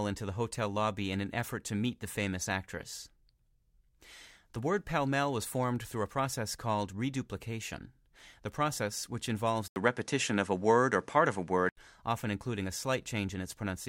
into the hotel lobby in an effort to meet the famous actress. The word pell mell was formed through a process called reduplication. The process, which involves the repetition of a word or part of a word, often including a slight change in its